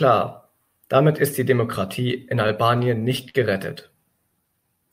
klar, damit ist die Demokratie in Albanien nicht gerettet.